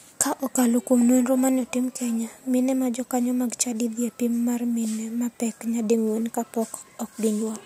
Ka okalo kuom nonro mane otim kenya, mine ma jokanyo mag chadi dhie e pim mar mine ma pek nyadi ng'wen ka podi ok ginyuol.